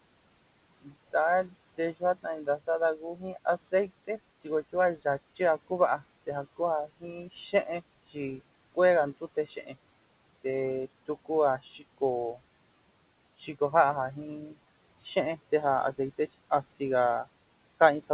Taá nteyú jatainta saada ku jin aceite chi ko kua yachia kuva'a te a ku jin xeén chi kuega ntute xeén te tu koa xiko xiko ja'á ja jin xeén ta ja aceite chi ásiga jaá in